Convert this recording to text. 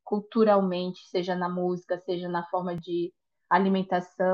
culturalmente, seja na música, seja na forma de alimentação,